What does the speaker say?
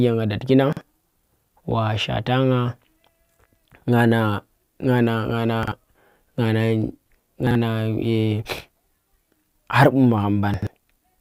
nga dat kingan wa shwatan nga nga na nganah nganah nganah nganah har bu magham bang